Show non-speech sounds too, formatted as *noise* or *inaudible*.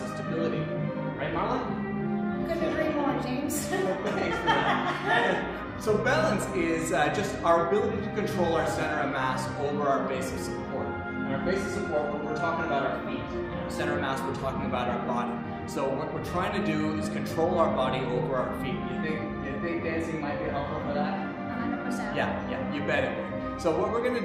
and stability. Right, Marla? *laughs* Thanks. so balance is uh, just our ability to control our center of mass over our base of support. And our base of support, When we're talking about our feet. Our center of mass, we're talking about our body. So what we're trying to do is control our body over our feet. You think, you think dancing might be helpful for that? 100%. Yeah, yeah, you bet it would. So what we're gonna